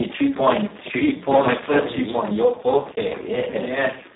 three points finally in your pocket yeah three